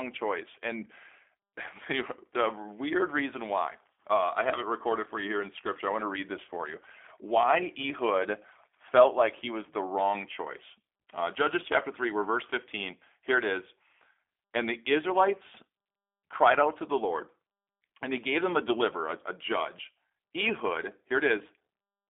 choice. And the, the weird reason why uh, I have it recorded for you here in scripture. I want to read this for you. Why Ehud felt like he was the wrong choice. Uh, Judges chapter 3, we're verse 15, here it is. And the Israelites cried out to the Lord, and he gave them a deliverer, a, a judge. Ehud, here it is,